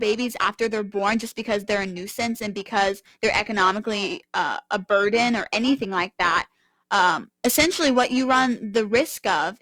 babies after they're born just because they're a nuisance and because they're economically uh, a burden or anything like that. Um, essentially, what you run the risk of